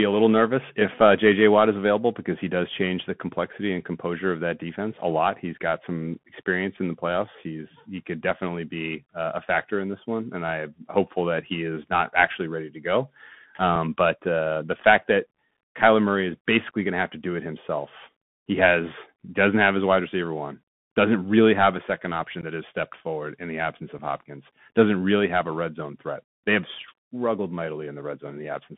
a little nervous if uh, JJ Watt is available because he does change the complexity and composure of that defense a lot. He's got some experience in the playoffs. He's he could definitely be uh, a factor in this one, and I'm hopeful that he is not actually ready to go. Um, but uh, the fact that Kyler Murray is basically going to have to do it himself. He has doesn't have his wide receiver one. Doesn't really have a second option that has stepped forward in the absence of Hopkins. Doesn't really have a red zone threat. They have struggled mightily in the red zone in the absence